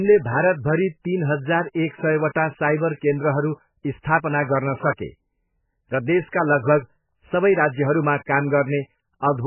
उनले भारतभरि तिन हजार एक सयवटा साइबर केन्द्रहरू स्थापना गर्न सके र देशका लगभग सबै राज्यहरूमा काम गर्ने